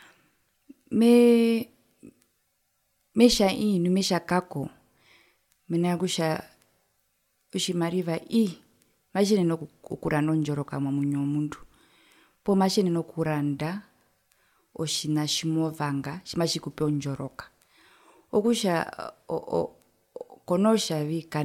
mee metja ii nu metja kako, mena rokutja otjimariva ii matjiyenene okuranda ondjoroka momwinyo womundu poo matjiyenene okuranda otjina tjimovanga tjimatjikupe ondjoroka okutja oo ookono tjavii